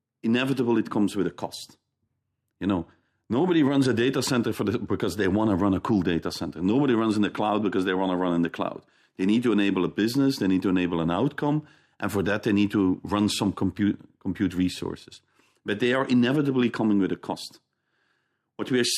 inevitable it comes with a cost. You know, nobody runs a data center for the, because they want to run a cool data center. Nobody runs in the cloud because they want to run in the cloud. They need to enable a business, they need to enable an outcome, and for that they need to run some compute compute resources. But they are inevitably coming with a cost. What we are